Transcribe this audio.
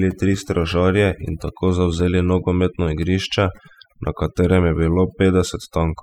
tri stražarje in tako zavzeli nogometno igrišče, na katerem je bilo petdeset tankov.